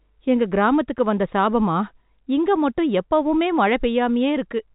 எங்க கிராமத்துக்கு வந்த சாபமா ? இங்க மட்டும் எப்பவுமே மழை பெய்யாமயே இருக்கு.